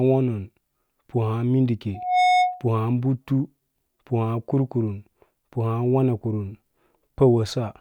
wunon, pu ahaã butin pu ahǎǎ kur kurum, pu ahaã wanakum puwəsa